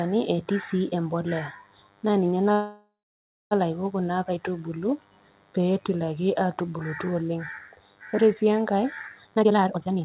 shani nake etii sii embolea naa ninye nalo aiko kuna kaitubuku metubulutu oleng. Ore sii engai, naa kelo aar olchani